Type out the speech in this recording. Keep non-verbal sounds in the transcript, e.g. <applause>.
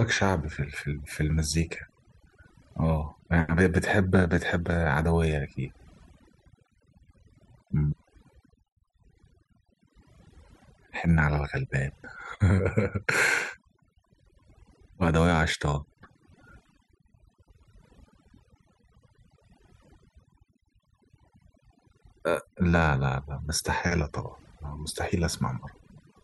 شعبي في ال- في ال- في المزيكا اه ب- بتحب بتحب عدويه اكيد مم. حن على الغلبان <laughs> وعدوية عشتها لا لا لا مستحيلة طبعا آه، مستحيل أسمع مرض